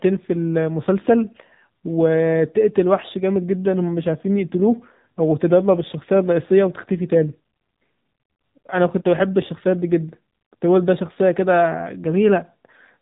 في المسلسل وتقتل وحش جامد جدا هم مش عارفين يقتلوه او تدرب الشخصية الرئيسية وتختفي تاني انا كنت بحب الشخصيات دي جدا كنت بقول ده شخصية كده جميلة